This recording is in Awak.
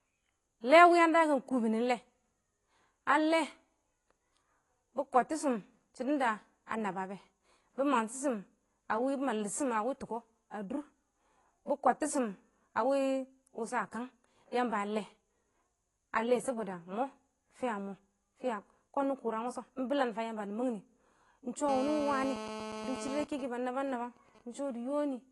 lɛ wɪ nwakɛ kubinin lɛ, a lɛ bɪ kʊtɪshɪm shɪdɔn da a naba bɛ, bɪ mang tɪshɪm a wɪ, bɪ mallɪtɪshɪm a wɪ tʊko a dʊr, bɪ kʊtʊshɪm a wɪ kusa a kang, yamba a lɛ, a lɛ ɪng mɔ, fɪya mɔ, kɔn nɪ kʊran wʊshɔ. Ing bɪlam fa, yamba dɪ mangnɪ ɪng shɔ wɪ nɪ ɪng wani dʊk shɪdɔ ba kɛkɪ ba nabam nabam, ɪng shɔ dɪ yɔnɪ